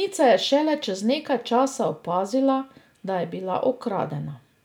je šele čez nekaj časa opazila, da je bila okradena.